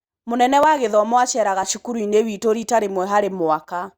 Mũnene wa gĩthomo aceraga cukuru-inĩ witũ rita rĩmwe harĩ mwaka.